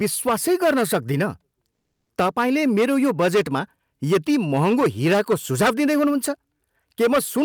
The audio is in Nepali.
विश्वासै गर्न सक्दिनँ तपाईँले मेरो यो बजेटमा यति महँगो हिराको सुझाउ दिँदै हुनुहुन्छ! के म